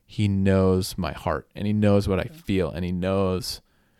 he knows my heart and he knows what I feel and he knows